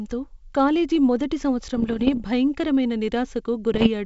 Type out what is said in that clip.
College మొదటి సంవత్సరంలో భయంకరమైన నిరాశకు గురయ్యాడు.